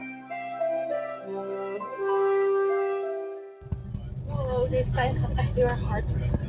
Oh, deze trein gaat echt heel erg hard.